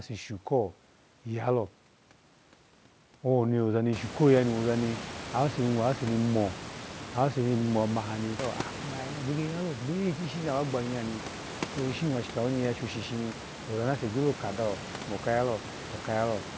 shukoyalo, owoni awase ni shu koyani, ni mahani pini lo, ake gege yaho gbehi kishi ni awa gbanyani, oya shoshi mo oza nase gyo kadawo mo kayalo, oka yalo,